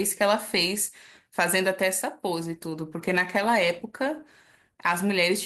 que ela fez, fazendo até essa pose e tudo. Porque naquela época, as mulheres